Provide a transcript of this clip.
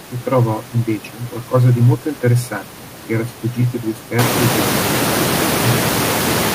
E trovò, invece, qualcosa di molto interessante, che era sfuggito ai due esperti del Gabinetto di Polizia Scientifica.